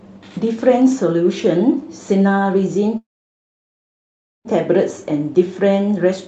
Difflam Solution Cinnarizine Tablets and Difflam